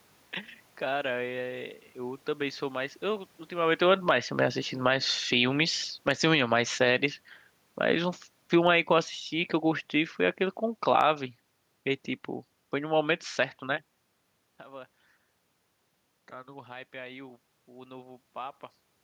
cara, é, eu também sou mais. Eu ultimamente eu ando mais, também assistindo mais filmes, mais filme, não, mais séries. Mas um filme aí que eu assisti que eu gostei foi aquele Conclave. Que tipo, foi no momento certo, né? Tava, tá no hype aí o, o novo Papa.